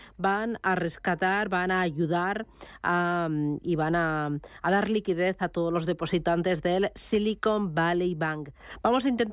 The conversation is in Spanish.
Van a rescatar, van a ayudar y van a, dar liquidez a todos los depositantes del Silicon Valley Bank. Vamos a intentar